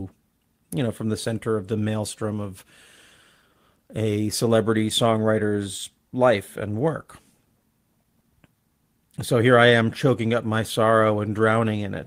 you know from the center of the maelstrom of a celebrity songwriter's life and work. So here I am choking up my sorrow and drowning in it.